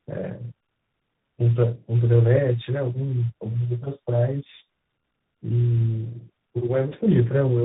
Punta, Punta del Este, né? Algum, algumas outras praias. E o Uruguai é muito bonito, né? Eu,